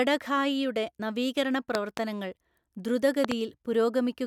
ഗഡഖായിയുടെ നവീകരണ പ്രവർത്തനങ്ങൾ ദ്രുതഗതിയിൽ പുരോഗമിക്കുകയാണ്.